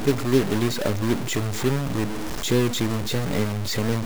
included in The list Are Yip Cheong Fun Cheo Chai Hiang and Simon